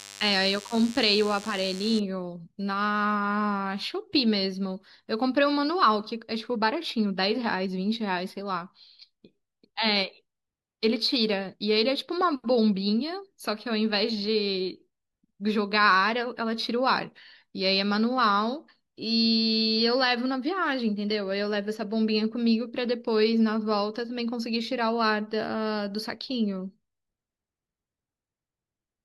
É, aí eu comprei o aparelhinho na Shopee mesmo. Eu comprei um manual, que é tipo baratinho, 10 reais, 20 reais, sei lá. É, ele tira. E aí ele é tipo uma bombinha, só que ao invés de, jogar ar, eu- ela tira o ar. E aí é manual e eu levo na viagem, entendeu? Aí eu levo essa bombinha comigo pra depois, na volta, também conseguir tirar o ar da- do saquinho.